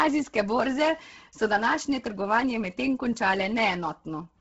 Azijske borze so današnje trgovanje medtem končale neenotno.